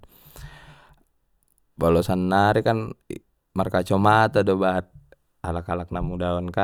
molo sannari kan markacomata do bahat alak-alak na muda on